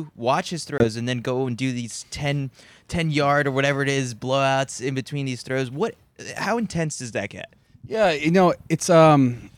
watch his throws and then go and do these 10, 10 yard or whatever it is blowouts in between these throws. What? How intense does that get? Yeah, you know, it's um,